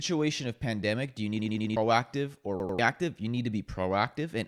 situation of pandemic, do you need to be proactive or reactive? You need to be proactive and